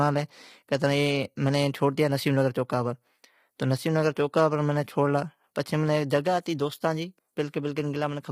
این تون چھوڑتیا نسیم نگر چوکا پر۔ اٹھو مین گلا جگائی پر دوستان بھیڑا مین نوان ھتا۔